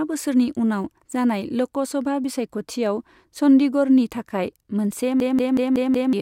बोसोरनि उनाव जानाय ल'कसभा बिसायख'थिआव चन्डीगढ़नि थाखाय मोनसे